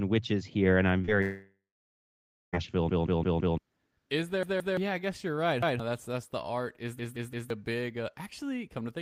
and witches here, and I'm very Asheville name. Is there? Oh yeah, I guess you're right, huh? That's that's the art. Is there actually a big? Uh, actually, come to think